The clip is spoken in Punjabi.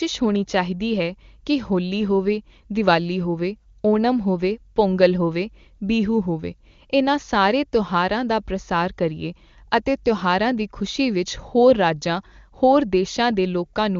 ਹੋਣੀ ਚਾਹੀਦੀ ਹੈ ਕੀ ਹੋਲੀ ਹੋਵੇ, ਦੀਵਾਲੀ ਹੋਵੇ, ਓਣਮ ਹੋਵੇ, ਪੋਂਗਲ ਹੋਵੇ, ਬਿਹੁ ਹੋਵੇ, ਇਨ੍ਹਾਂ ਸਾਰੇ ਤਿਓਹਾਰਾਂ ਦਾ ਪ੍ਰਸਾਰ ਕਰੀਏ ਅਤੇ ਤਿਓਹਾਰਾਂ ਦੀ ਖੁਸ਼ੀ ਵਿੱਚ ਹੋਰ ਰਾਜਾਂ, ਹੋਰ ਦੇਸ਼ਾਂ ਦੇ ਲੋਕਾਂ ਨੂੰ